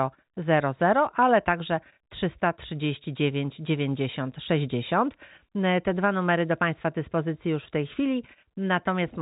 0000, ale także 339 90 60. Te dwa numery do Państwa dyspozycji już w tej chwili, natomiast